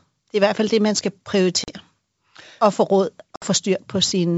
er i hvert fald det, man skal prioritere. Og få råd og få styr på, sin,